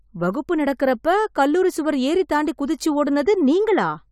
வகுப்பு நடக்கறப்ப கல்லூரி சுவர் ஏறித் தாண்டி குதிச்சு ஓடுனது நீங்களா?